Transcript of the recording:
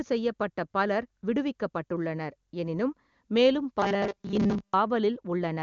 செய்யப்பட்ட பலர் விடுவிக்கப்பட்டுள்ளனர், எனினும் மேலும் பலர் இன்னும் காவலில் உள்ளனர்.